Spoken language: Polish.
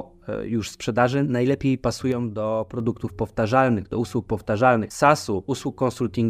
e, już sprzedaży najlepiej pasują do produktów powtarzalnych, do usług powtarzalnych, sas u usług konsultingowych,